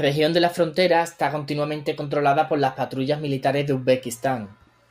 región de la frontera está continuamente controlada por las patrullas militares de Uzbekistán.